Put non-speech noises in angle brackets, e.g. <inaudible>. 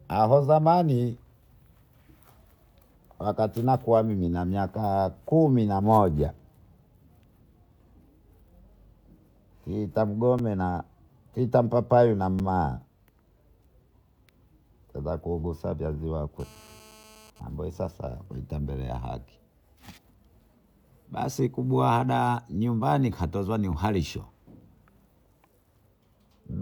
Hapo zamani wakati nakuwa Mimi na miaka kumi na moja. Peter mgome na, peter mpapayu nama <unintelligible> ambayo sasa kapita mbele ya haki basi kubwa ada nyumbani katozaniuharisho